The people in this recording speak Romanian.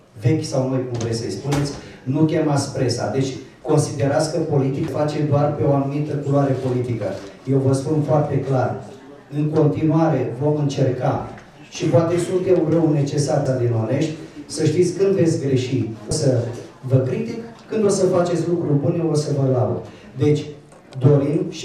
vechi sau noi, cum vreți să-i spuneți, nu chemați presa. Deci considerați că politica face doar pe o anumită culoare politică. Eu vă spun foarte clar, în continuare vom încerca și poate sunt eu rău necesar presa din Onești, să știți când veți greși, să vă critic, când o să faceți lucruri bune, o să vă laud. Deci, dorim și